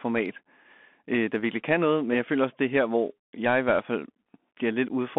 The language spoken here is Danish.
format, øh, der virkelig kan noget. Men jeg føler også, det her, hvor jeg i hvert fald bliver lidt